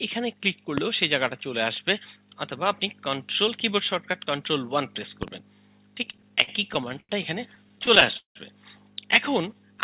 এখানে ক্লিক করলেও সেই জায়গাটা চলে আসবে অথবা আপনি control keyboard shortcut control one press করবেন ঠিক একই কমান্ডটা এখানে চলে আসবে এখন